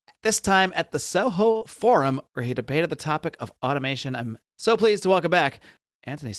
this time at the Soho Forum, where he debated the topic of automation. I'm so pleased to welcome back Anthony